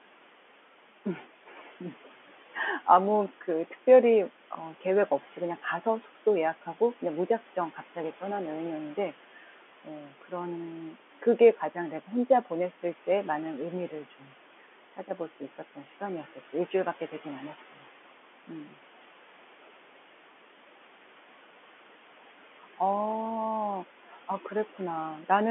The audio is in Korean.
아무 그 특별히 어, 계획 없이 그냥 가서 숙소 예약하고 그냥 무작정 갑자기 떠난 여행이었는데 어, 그런, 그게 가장 내가 혼자 보냈을 때 많은 의미를 좀 찾아볼 수 있었던 시간이었었지. 일주일밖에 되진 않았지만. 음. 어, 아, 그랬구나. 나는